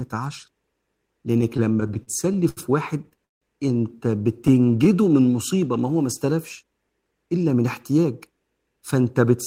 عشر لانك لما بتسلف واحد انت بتنجده من مصيبه ما هو ما استلفش الا من احتياج فانت